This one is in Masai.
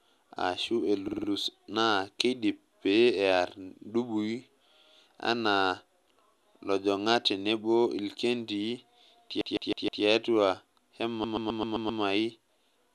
aashu elus naa keidip pee ear ndudui anaa lojonga tenebo ilkendii tiatua hmai